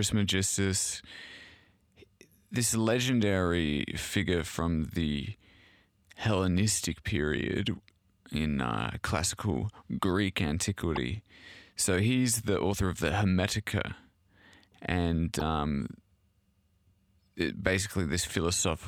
Trismegistus, this legendary figure from the Hellenistic period in uh, classical Greek antiquity. So he's the author of the Hermetica, and um, it, basically this philosophical